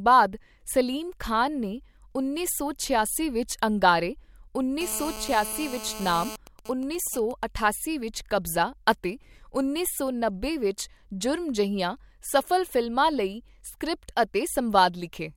ਬਾਅਦ ਸਲੀਮ ਖਾਨ ਨੇ ਉੱਨੀ ਸੌ ਛਿਆਸੀ ਵਿੱਚ 'ਅੰਗਾਰੇ', ਉੱਨੀ ਸੌ ਛਿਆਸੀ ਵਿੱਚ 'ਨਾਮ', ਉੱਨੀ ਸੌ ਅਠਾਸੀ ਵਿੱਚ 'ਕਬਜ਼ਾ' ਅਤੇ ਉੱਨੀ ਸੌ ਨੱਬੇ ਵਿੱਚ 'ਜੁਰਮ' ਜਿਹੀਆਂ ਸਫ਼ਲ ਫਿਲਮਾਂ ਲਈ ਸਕ੍ਰਿਪਟ ਅਤੇ ਸੰਵਾਦ ਲਿਖੇ।